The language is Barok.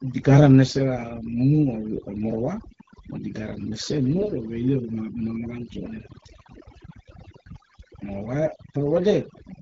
di gat a nenese a mumu a morawa ma di gat a nenese mumu a mamaran uso ka niro ti. Moxawa ta ba vada